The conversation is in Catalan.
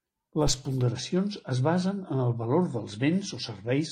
Les ponderacions es basen en el valor dels béns o serveis